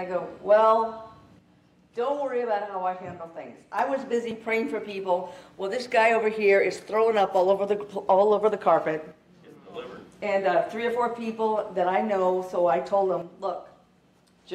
I go, well, don't worry about how I handle things. I was busy praying for people. Well, this guy over here is throwing up all over the all over the carpet. And uh, three or four people that I know, so I told them, look,